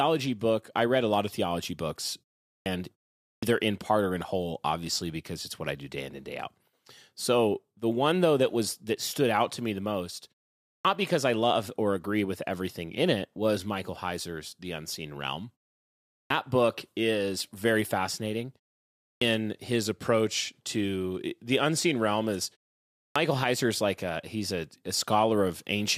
theology book, I read a lot of theology books and either in part or in whole, obviously, because it's what I do day in and day out so the one though that was that stood out to me the most, not because I love or agree with everything in it, was Michael Heiser's The Unseen Realm. That book is very fascinating in his approach to the unseen realm is Michael Heiser is like a he's a, a scholar of ancient